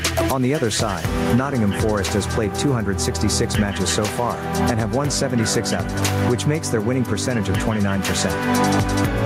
On the other side, Nottingham Forest has played 266 matches so far, and have won 76 out of it, which makes their winning percentage of 29%.